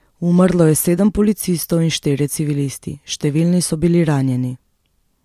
Umrlo je sedem policistov in štirje civilisti, številni so bili ranjeni.